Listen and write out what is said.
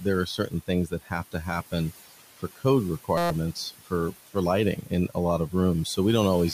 there are certain things that have to happen for code requirements for for lighting in a lot of rooms, so we don't always